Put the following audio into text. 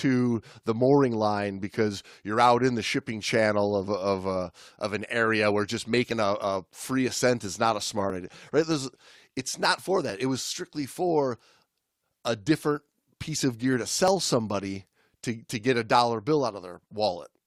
to the mooring line because you're out in the shipping channel of, of, a uh, of an area where just making a, a free ascent is not a smart idea, right? There's, it's not for that. It was strictly for a different piece of gear to sell somebody to, to get a dollar bill out of their wallet.